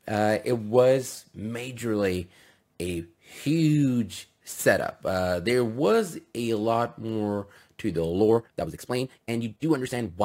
Uh it was majorly a huge setup. Uh, there was a lot more to the lore that was explained, and you do understand